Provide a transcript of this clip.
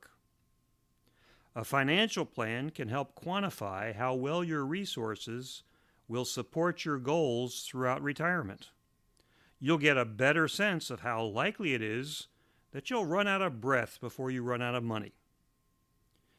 A financial plan can help quantify how well your resources will support your goals throughout retirement. You'll get a better sense of how likely it is that you'll run out of breath before you run out of money.